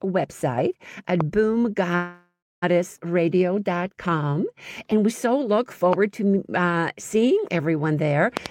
website at boomgoddessradio.com. And we so look forward to uh, seeing everyone there